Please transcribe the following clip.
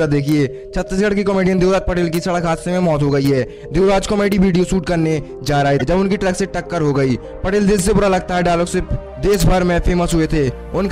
देखिए छत्तीसगढ़ की कॉमेडियन देवराज पटेल की सड़क हादसे में मौत हो गई है देवराज कॉमेडी वीडियो शूट करने जा रहे जब उनकी ट्रक से टक्कर हो गई पटेल दिल से बुरा लगता है डायलॉग से देश भर में फेमस हुए थे उनका